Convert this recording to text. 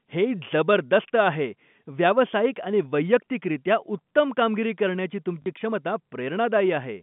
हे जबरदस्त आहे. व्यावसायिक आणि वैयक्तिकरित्या उत्तम कामगिरी करण्याची तुमची क्षमता प्रेरणादायी आहे.